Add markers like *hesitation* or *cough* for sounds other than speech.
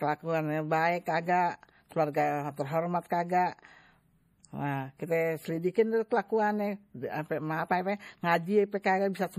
kelakuannye baek kagak, keluarga terhormat kagak *hesitation* kite selidikin tuh kelakuannye, ampe ngaji ape kagak bisa